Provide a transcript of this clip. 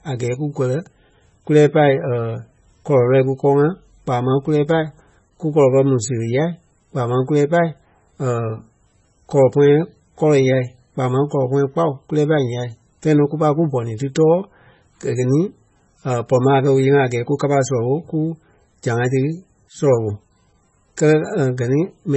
a gɛɛ ku gɔ̀lɛ kú lɛɛ pai kɔlɔ lɔ̂i ku kɔɔ-ŋa kpaa máŋ ku lɛ́ɛ pai kú kɔlɔ pɛrɛ mu seɣe yai kpaa máŋ ku lɛ́ɛ pai kɔlɔ pɔ̃yɛ kɔlɔ yai kpaa máŋ kɔlɔ pɔ̃yɛ kpáo kú lɛ́ɛ pai ǹyai. Fɛ̂ɛ nɔ kú pai kú bɔni ti tɔ́ɔ e gɛ ni pɔri ma a kɛ́ kúyee-ŋa a gɛɛ kú kapa sɔlɔ ɓɔ kú zãa ti sɔlɔ ɓô. Kɛ́lɛ gɛ ni